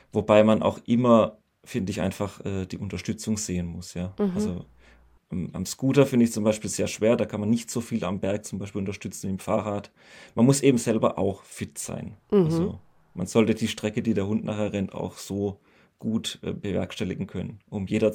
Wobei man auch immer, finde ich, einfach äh, die Unterstützung sehen muss, ja. Mhm. Also am, am Scooter finde ich zum Beispiel sehr schwer, da kann man nicht so viel am Berg zum Beispiel unterstützen im Fahrrad. Man muss eben selber auch fit sein. Mhm. Also man sollte die Strecke, die der Hund nachher rennt, auch so gut äh, bewerkstelligen können, um jederzeit